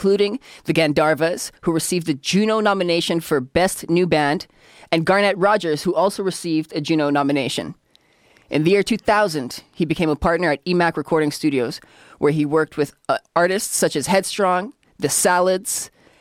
including the Gandharvas, who received a Juno nomination for Best New Band, and Garnet Rogers, who also received a Juno nomination. In the year 2000, he became a partner at EMAC Recording Studios, where he worked with uh, artists such as Headstrong, the Salads,